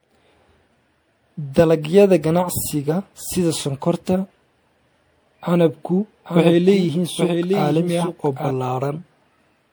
Dalagyada ganacsiga sida sonkorta canabku waxay leeyihiin suuq caalami ah oo ballaaran.